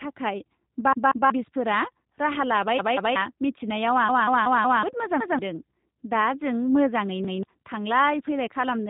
थाखाय बास सारभिसफोरा राहा लाबाय होन्ना मोन्थिनायाव आं जोबोद मोजां मोनदों, दा जों मोजाङैनो थांलाय फैलाय खालामनो